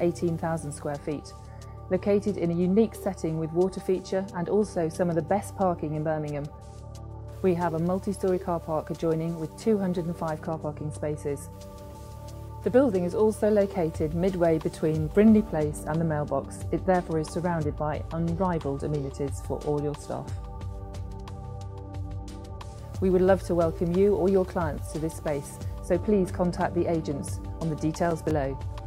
18,000 square feet. Located in a unique setting with water feature and also some of the best parking in Birmingham. We have a multi-storey car park adjoining with 205 car parking spaces. The building is also located midway between Brindley Place and the mailbox. It therefore is surrounded by unrivalled amenities for all your staff. We would love to welcome you or your clients to this space, so please contact the agents on the details below.